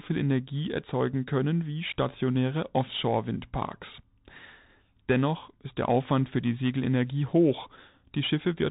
viel Energie erzeugen können wie stationäre Offshore-Windparks. Dennoch ist der Aufwand für die Segelenergie hoch. Die Schiffe